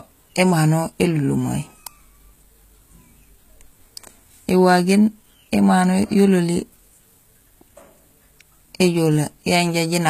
émano élunlumay. Ēwagéén émano yololi éjoolee yanja jinaaf